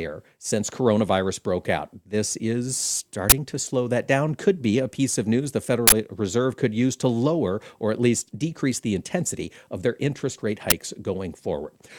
since coronavirus broke out. This is starting to slow that down. Could be a piece of news the Federal Reserve could use to lower or at least decrease the intensity of their interest rate hikes going forward.